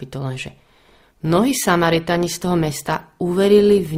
kapitole, že mnohí Samaritáni z toho mesta uverili v